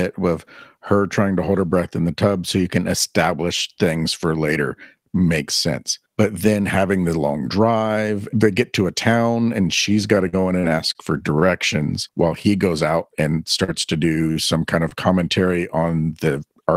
with her trying to hold her breath in the tub so you can establish things for later. Makes sense but then having the long drive, they get to a town and she's got to go in and ask for directions while he goes out and starts to do some kind of commentary on the